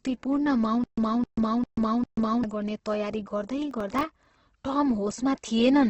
चुनौतिपूर्ण mountain गर्ने तयारी गर्दैगर्दा टम होसमा थिएनन्।